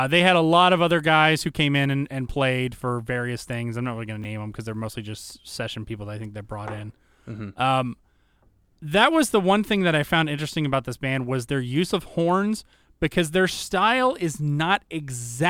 Uh, they had a lot of other guys who came in and, and played for various things. I'm not really going to name them because they're mostly just session people that I think they brought in. Mm-hmm. Um, that was the one thing that I found interesting about this band was their use of horns because their style is not